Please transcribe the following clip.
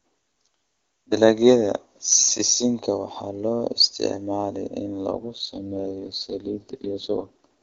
Dalagyada sisinta waxaa loo isticmaalaa in lagu sameeyo saliid iyo subag.